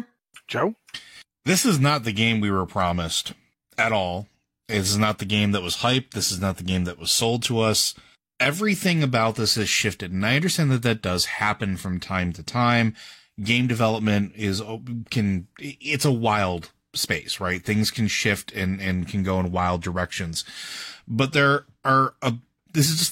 Joe, this is not the game we were promised at all. This is not the game that was hyped. This is not the game that was sold to us. Everything about this has shifted, and I understand that that does happen from time to time. Game development is can it's a wild space, right? Things can shift and and can go in wild directions. But there are a this is just